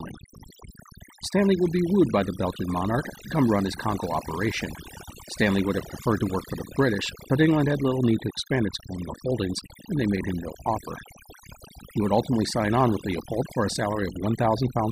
Stanley would be wooed by the Belgian monarch to come run his Congo operation. Stanley would have preferred to work for the British, but England had little need to expand its colonial holdings, and they made him no offer. He would ultimately sign on with Leopold for a salary of £1,000